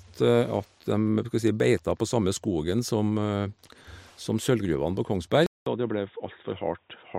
at at dem, du kan si, beita på samme skogen som som sølvgruvene på Kongsberg, så det ble f altfor hardt